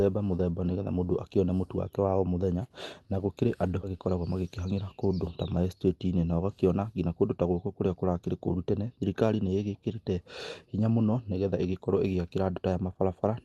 mũthemba mũthemba nĩgetha mũndũ akĩone mũtu wake wa o mũthenya ,na gũkĩrĩ andũ makoragwo magĩkĩhang'ĩra kũndũ ta maectati-inĩ na ũgakĩona nginya kũndũ ta gũkũ kũrakĩrĩ kũrũ tene thirikari nĩ igĩkĩrĩte hinya mũno nĩgetha igĩkorwo ĩgĩakĩra andũ ta aya mabarabara